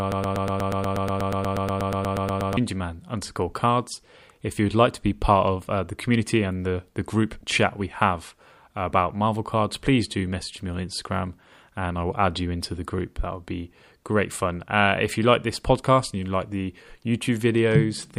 Cards. gingerman underscore cards if you'd like to be part of uh, the community and the, the group chat we have about Marvel cards, please do message me on Instagram and I will add you into the group. That would be great fun. Uh, if you like this podcast and you like the YouTube videos, things